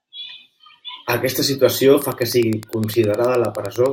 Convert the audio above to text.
Aquesta situació fa que sigui considerada la presó